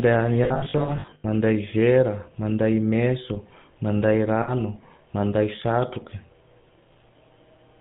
handea miasa: manday vera, manday meso, manday rano, manday saotroke.